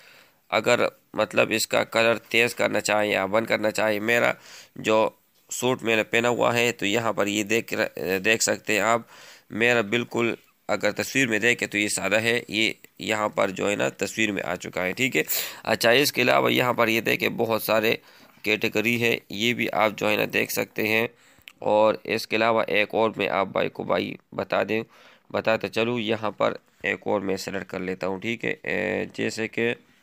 अगर मतलब इसका कलर तेज़ करना चाहें या बंद करना चाहें मेरा जो सूट मैंने पहना हुआ है तो यहाँ पर ये देख देख सकते हैं आप मेरा बिल्कुल अगर तस्वीर में देखें तो ये सादा है ये यहाँ पर जो है ना तस्वीर में आ चुका है ठीक है अच्छा इसके अलावा यहाँ पर ये देखें बहुत सारे कैटेगरी है ये भी आप जो है ना देख सकते हैं और इसके अलावा एक और मैं आप भाई को भाई बता दें बताते चलूँ यहाँ पर एक और मैं सेलेक्ट कर लेता हूँ ठीक है जैसे कि